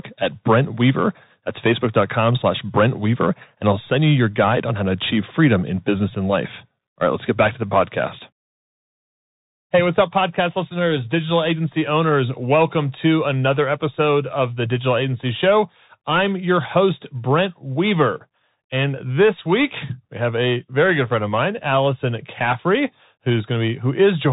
at Brent Weaver. That's facebook.com slash Brent Weaver, and I'll send you your guide on how to achieve freedom in business and life. All right, let's get back to the podcast. Hey, what's up, podcast listeners, digital agency owners? Welcome to another episode of the Digital Agency Show. I'm your host, Brent Weaver. And this week we have a very good friend of mine, Alyson Caffrey, who's going to be who is